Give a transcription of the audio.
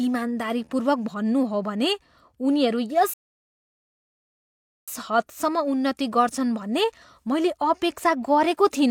इमानदारीपूर्वक भन्नु हो भने उनीहरू यस हदसम्म उन्नति गर्छन् भन्ने मैले अपेक्षा गरेको थिइनँ।